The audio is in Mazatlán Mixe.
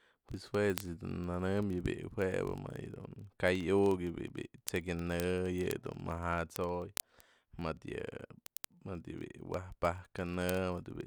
Pues jue ech dun nënëm yibi'i juebë më yë dun ka'ay u'ukyë bi'i tse'ey kanë yë dun maja'a tso'oy mëdë yë mëdë yë bi'i wajpa'aj kanë mëdë